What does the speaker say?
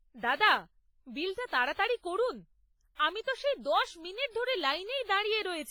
দাদা, বিলটা তাড়াতাড়ি করুন! আমি তো সেই দশ মিনিট ধরে লাইনেই দাঁড়িয়ে রয়েছি।